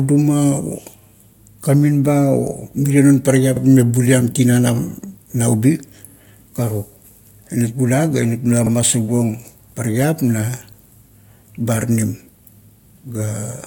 uduma o kamin ba o, mirie non parakiap lame buliam tinan naubi. karuk". Inat bula ga inat masaubuong parakiap na baranim. Ga,